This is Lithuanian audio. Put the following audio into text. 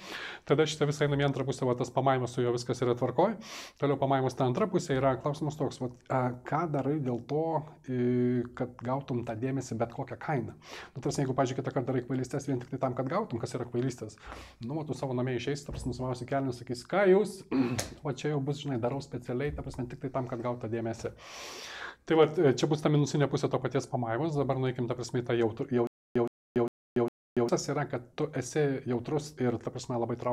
Tada šitą visą einam į antrą pusę, va, tas pamaimas su juo viskas yra tvarkoj. Toliau pamaimas ta antra pusė yra klausimas toks, va, ką darai dėl to, kad gautum tą dėmesį bet kokią kainą. Nu, tarsi, jeigu, pažiūrėjau, kitą kartą darai kvailystės vien tik tai tam, kad gautum, kas yra kvailystės. Nu, tu savo namie išeisi, tarsi nusimausi kelnius, sakysi, sakys, ką jūs, o čia jau bus, žinai, darau specialiai, ta prasme, tik tai tam, kad gautų dėmesį. Tai va, e, čia bus ta minusinė pusė to paties pamaivos, dabar nuėkim, ta prasme, tą jautr, jaut, pliusas yra, kad tu esi jautrus ir, ta prasme, labai